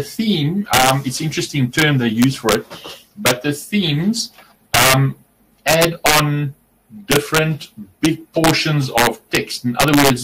theme um, it's interesting term they use for it, but the themes um, add on different big portions of text. In other words,